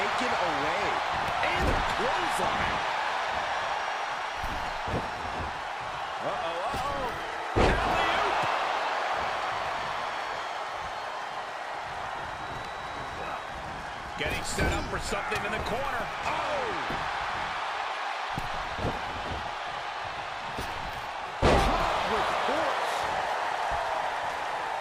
something in the corner. Oh! with force.